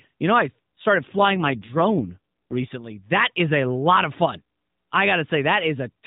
you know, I started flying my drone recently. That is a lot of fun. I got to say, that is a